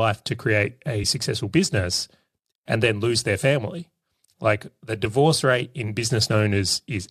life to create a successful business and then lose their family. Like the divorce rate in business owners is